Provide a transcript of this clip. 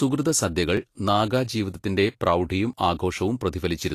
സുകൃതസദ്യകൾ നാഗാ ജീവിതത്തിന്റെ പ്രൗഢിയും ആഘോഷവും പ്രതിഫലിച്ചിരുന്നു.